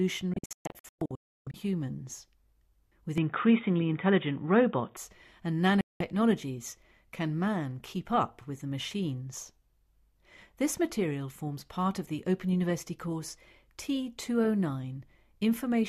evolutionary step forward from humans. With increasingly intelligent robots and nanotechnologies, can man keep up with the machines? This material forms part of the Open University course T209 Information